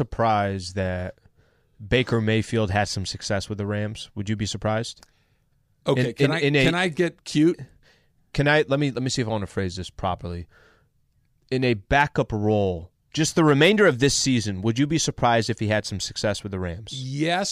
surprised that Baker Mayfield has some success with the Rams? Would you be surprised? Okay, In- can in- I in a- can I get cute? Can I let me let me see if I want to phrase this properly. In a backup role, just the remainder of this season, would you be surprised if he had some success with the Rams? Yes,